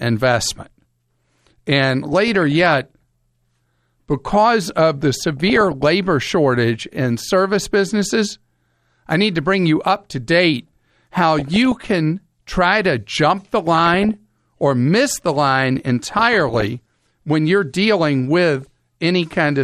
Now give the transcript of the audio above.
investment. And later yet, because of the severe labor shortage in service businesses, I need to bring you up to date how you can try to jump the line or miss the line entirely when you're dealing with any kind of